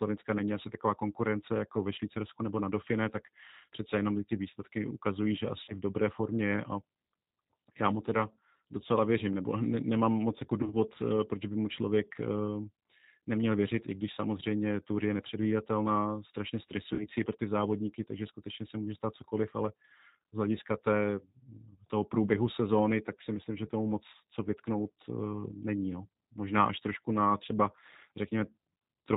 Slovinska není asi taková konkurence jako ve Švýcarsku nebo na Dofine, tak přece jenom ty výsledky ukazují, že asi v dobré formě je a já mu teda docela věřím, nebo ne, nemám moc jako důvod, eh, proč by mu člověk eh, neměl věřit, i když samozřejmě tour je nepředvídatelná, strašně stresující pro ty závodníky, takže skutečně se může stát cokoliv, ale z hlediska té, toho průběhu sezóny, tak si myslím, že tomu moc co vytknout uh, není. No. Možná až trošku na třeba, řekněme,